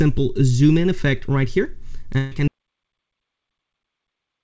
simple zoom in effect right here and we can